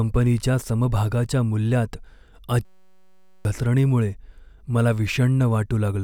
कंपनीच्या समभागाच्या मूल्यात घसरणीमुळे मला विषण्ण वाटू लागलं.